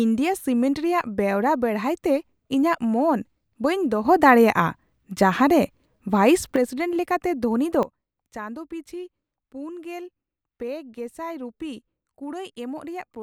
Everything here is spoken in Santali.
ᱤᱱᱰᱤᱭᱟ ᱥᱤᱢᱮᱱᱴ ᱨᱮᱭᱟᱜ ᱵᱮᱣᱨᱟ ᱵᱮᱲᱦᱟᱭᱛᱮ ᱤᱧᱟᱹᱜ ᱢᱚᱱ ᱵᱟᱹᱧ ᱫᱚᱦᱚ ᱫᱟᱲᱮᱭᱟᱜᱼᱟ ᱡᱟᱦᱟᱸᱨᱮ ᱵᱷᱟᱭᱤᱥᱼᱯᱨᱮᱥᱤᱰᱮᱱᱴ ᱞᱮᱠᱟᱛᱮ ᱫᱷᱳᱱᱤ ᱫᱚ ᱪᱟᱸᱫᱚ ᱯᱤᱪᱷᱤ ᱔᱓,᱐᱐᱐ ᱨᱩᱯᱤ ᱠᱩᱲᱟᱹᱭ ᱮᱢᱚᱜ ᱨᱮᱭᱟᱜ